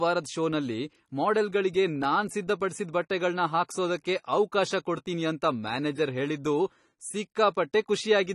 ವಾರದ್ ಷೋನಲ್ಲಿ ಮಾಡೆಲ್ಗಳ್ಗೆ ನಾನ್ ಸಿದ್ಧಪಡ್ಸಿದ್ ಬಟ್ಟೆಗಳ್ನ ಹಾಕ್ಸೋದಕ್ಕೆ ಅವ್ಕಾಶ ಕೊಡ್ತೀನಿ ಅಂತ ಮ್ಯಾನೇಜರ್ ಹೇಳಿದ್ದು ಸಿಕ್ಕಾಪಟ್ಟೆ ಖುಷಿ ಆಗಿದೆ